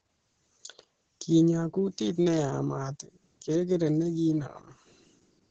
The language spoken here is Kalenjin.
Kenya kutit neyamat kekere nee nekenami